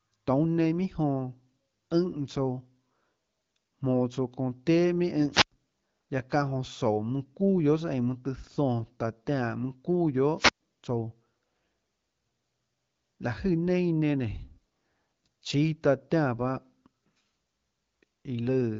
toúnâ neinâ minhà jonã ùnhã tsouã jmonå tsouã çounã téà minhà ùnhã guiaâ çáhã jonã soúå mønâ çuuà guiohà tsøã eínã mønâ tøhê zoønã taã tiánã mønâ çuuà guiohà tsouã láå jøè neinâ iã nenã nénå chíâ taã tiánã bahâ iã lùã